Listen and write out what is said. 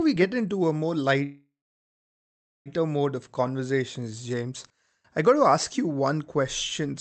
we get into a more lighter mode of conversations, James, I got to ask you one question